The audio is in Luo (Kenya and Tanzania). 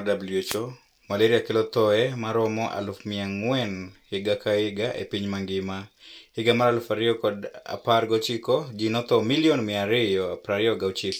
WHO, malaria kelo thoe maromo eluf mia ang'wen higa ka higa e piny mangima. Higa mer eluf ario apar gochiko ji notho milion mia ario prario gochiko.